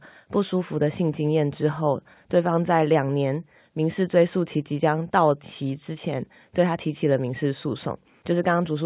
不舒服的性经验之后，对方在两年民事追诉期即将到期之前，对他提起了民事诉讼，就是刚刚竹叔